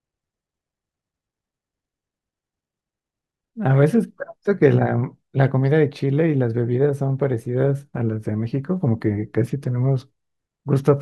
A veces pienso que la, la comida de Chile y las bebidas son parecidas a las de México, como que casi tenemos gusto